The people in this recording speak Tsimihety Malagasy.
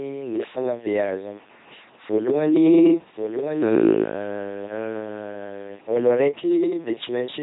fanabeazana, voalohany olo araiky de tsy maintsy